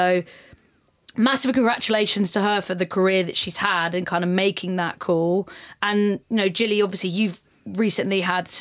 So massive congratulations to her for the career that she's had and kind of making that call. And you know, Gilly, obviously you've recently had